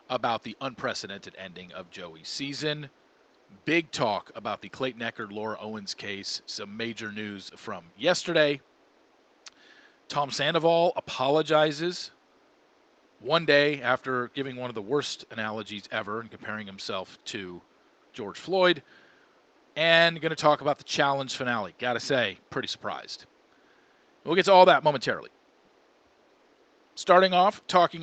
about the unprecedented ending of Joey's season. Big talk about the Clayton Echard Laura Owens case. Some major news from yesterday. Tom Sandoval apologizes one day after giving one of the worst analogies ever and comparing himself to George Floyd, and going to talk about the challenge finale. Got to say, pretty surprised. We'll get to all that momentarily. Starting off, talking